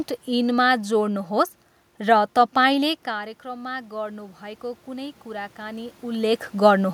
लिङ्क्डइनमा जोड्नुहोस् र तपाईँले कार्यक्रममा गर्नुभएको कुनै कुराकानी उल्लेख गर्नुहोस्।